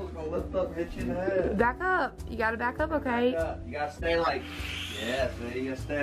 it's gonna lift up, hit you in the head. Back up. You gotta back up, okay? Back up. You gotta stay like, Yes, so you gotta stay